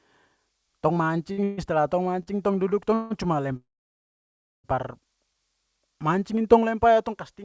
Tong mancing, setelah tong mancing tong duduk tong cuma lempar- mancing ni tong lempar tong kasih